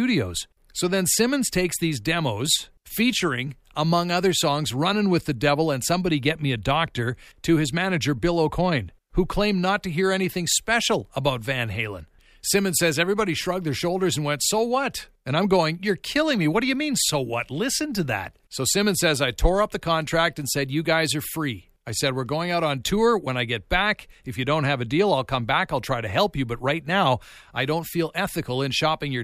Studios. So then Simmons takes these demos featuring, among other songs, Runnin' with the Devil and Somebody Get Me a Doctor to his manager, Bill Aucoin, who claimed not to hear anything special about Van Halen. Simmons says everybody shrugged their shoulders and went, So what? And I'm going, You're killing me. What do you mean, so what? Listen to that. So Simmons says, I tore up the contract and said, You guys are free. I said, We're going out on tour. When I get back, if you don't have a deal, I'll come back. I'll try to help you. But right now, I don't feel ethical in shopping your